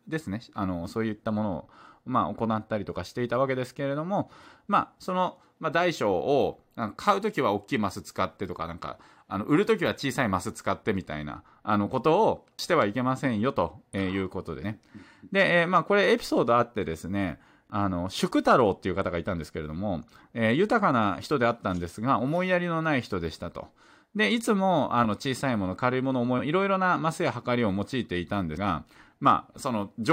ですね。あの、そういったものを、まあ、行ったりとかしていたわけですけれども、まあ、その、まあ、大小を、買うときは大きいマス使ってとか、なんか、あの、売るときは小さいマス使ってみたいな、あの、ことをしてはいけませんよ、ということでね。で、えー、まあ、これエピソードあってですね、あの、宿太郎っていう方がいたんですけれども、えー、豊かな人であったんですが、思いやりのない人でしたと。で、いつも、あの、小さいもの、軽いもの、重いろいろなマスやはかりを用いていたんでが、まあ、その、状